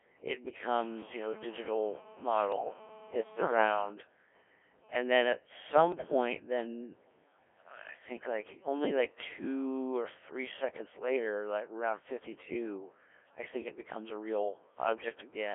it becomes, you know, a digital model hits the uh-huh. ground. And then at some point then I think like only like 2 or 3 seconds later, like around 52, I think it becomes a real object again